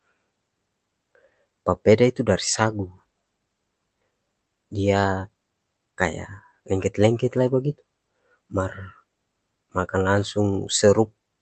papeda itu dari sagu dia kaya lengket-lengket lai bagitu mar makan langsung serup